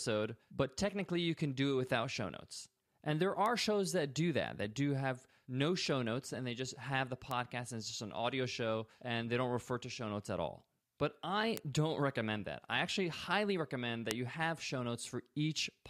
episode, but technically, you can do it without show notes. And there are shows that do that, that do have no show notes and they just have the podcast and it's just an audio show and they don't refer to show notes at all. But I don't recommend that. I actually highly recommend that you have show notes for each